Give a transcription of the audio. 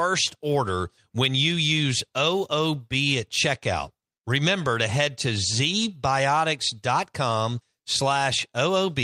first order when you use OOB at checkout. Remember to head to zbiotics.com slash OOB